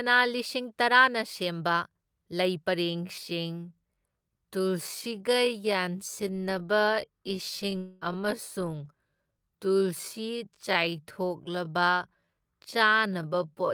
ꯃꯅꯥ ꯂꯤꯁꯤꯡ ꯇꯔꯥꯅ ꯁꯦꯝꯕ ꯂꯩꯄꯔꯦꯡꯁꯤꯡ, ꯇꯨꯜꯁꯤꯒ ꯌꯥꯟꯁꯤꯟꯅꯕ ꯏꯁꯤꯡ ꯑꯃꯁꯨꯡ ꯇꯨꯜꯁꯤ ꯆꯥꯏꯊꯣꯡꯂꯕ ꯆꯥꯅꯕ ꯄꯣꯠꯂꯝꯁꯤꯡ